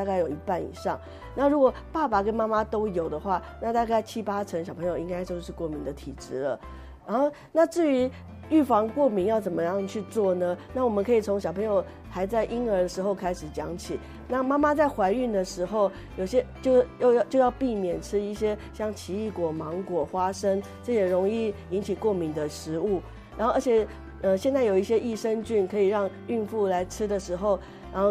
概有一半以上。那如果爸爸跟妈妈都有的话，那大概七八成小朋友应该就是过敏的体质了。然后，那至于。预防过敏要怎么样去做呢？那我们可以从小朋友还在婴儿的时候开始讲起。那妈妈在怀孕的时候，有些就又要就要避免吃一些像奇异果、芒果、花生，这些容易引起过敏的食物。然后，而且，呃，现在有一些益生菌可以让孕妇来吃的时候，然后